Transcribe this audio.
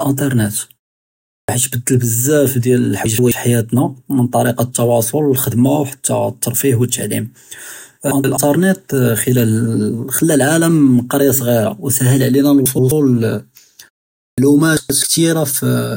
אֶלְאִינְתֶרְנֶט רַאהּ תְּבַדַּל בְּזַאף אֶלְחַוַאג' פִּי חַיַאתְנَا מִן תַּרִיקַת אֶתְתוּאוּל וְאֶלְתַּרְפִּיָּה וְאֶתְתַּפַהּוּם בְּאֶלְאִינְתֶרְנֶט אֶלְאִינְתֶרְנֶט חַלַּא אֶלְעָלַם קְרִיָּה צְ'גִ'ירָה וְסַהֵל עַלַינַא אֶלְוּסוּל לְמַעְלּוּמָאת כְּתִירַה